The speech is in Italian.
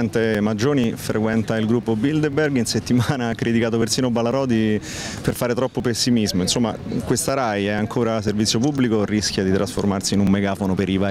Presidente Maggioni frequenta il gruppo Bilderberg, in settimana ha criticato persino Ballarodi per fare troppo pessimismo, insomma questa RAI è ancora servizio pubblico o rischia di trasformarsi in un megafono per i vari